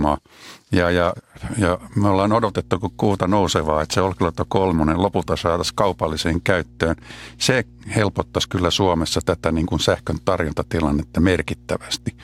Ja, ja, ja me ollaan odotettu, kun kuuta nousevaa, että se Olkiluoto kolmonen lopulta saataisiin kaupalliseen käyttöön. Se helpottaisi kyllä Suomessa tätä niin kuin sähkön tarjontatilannetta merkittävästi.